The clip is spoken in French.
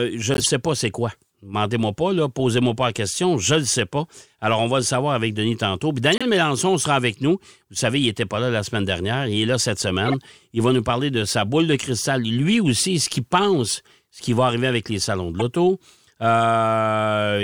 je ne sais pas c'est quoi. Demandez-moi pas, posez-moi pas la question, je ne sais pas. Alors, on va le savoir avec Denis tantôt. Puis Daniel Mélenchon sera avec nous. Vous savez, il n'était pas là la semaine dernière, il est là cette semaine. Il va nous parler de sa boule de cristal. Lui aussi, ce qu'il pense, ce qui va arriver avec les salons de l'auto, euh,